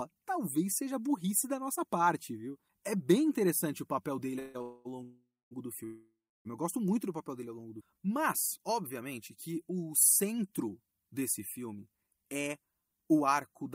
talvez seja burrice da nossa parte, viu? É bem interessante o papel dele ao longo do filme. Eu gosto muito do papel dele ao longo do Mas, obviamente, que o centro desse filme é o arco